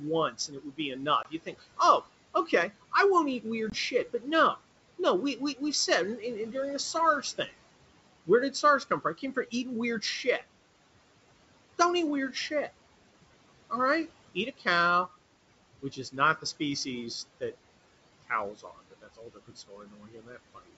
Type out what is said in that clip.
once and it would be enough. You think, oh, okay, I won't eat weird shit. But no, no, we, we, we've said in, in, during the SARS thing. Where did SARS come from? It came from eating weird shit. Don't eat weird shit. All right? Eat a cow, which is not the species that cows are, but that's a whole different story. Don't want to get in that fight.